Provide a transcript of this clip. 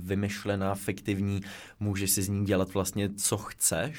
vymyšlená, fiktivní, můžeš si z ní dělat vlastně co chceš,